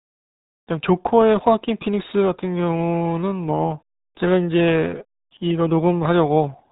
그다음 조커의 호아킹 피닉스 같은 경우는 뭐 제가 이제 이거 녹음하려고